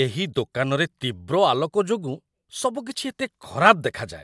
ଏହି ଦୋକାନରେ ତୀବ୍ର ଆଲୋକ ଯୋଗୁଁ ସବୁକିଛି ଏତେ ଖରାପ ଦେଖାଯାଏ